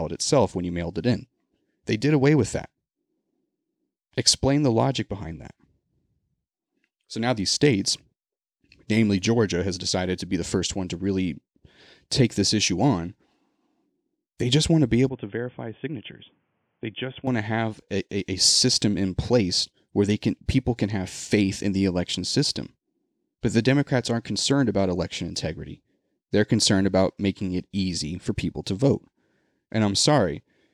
itself when you mailed it in. They did away with that. Explain the logic behind that. So now these states, namely Georgia, has decided to be the first one to really take this issue on. They just want to be able to verify signatures. They just want to have a, a, a system in place where they can people can have faith in the election system. But the Democrats aren't concerned about election integrity. They're concerned about making it easy for people to vote. And I'm sorry,